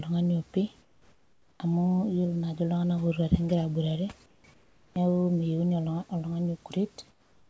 oltungani opi amu yiolo na ajo ltunganak otuata egira aboitare neaku meyiuanu oltungani kuret